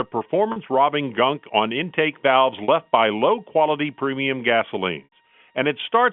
of performance robbing gunk on intake valves left by low quality premium gasolines. And it starts